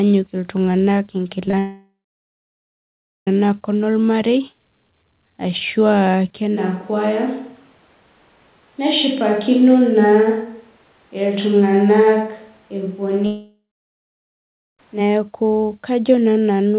iltungana inkilanik aa inolmarei ashu aaa kenakuaya, neshipakino na iltunganak epuo niaku kajo na nanu